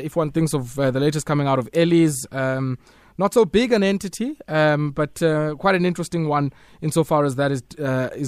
if one thinks of uh, the latest coming out of Ellies, um, not so big an entity, um, but uh, quite an interesting one insofar as that is uh, is